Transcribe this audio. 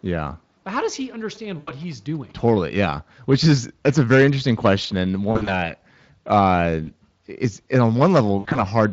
Yeah. But how does he understand he's doing? Totally. Yeah. Which is that's a very interesting question and one that uh, is on one level kind of hard